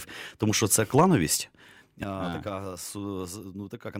тому що це клановість. А. Така ну, така